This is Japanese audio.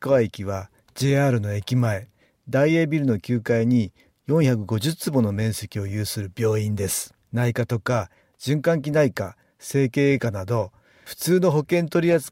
川駅は JR の駅前、大英ビルの9階に450坪の面積を有する病院です。内科とか循環器内科、整形外科など、普通の保険取扱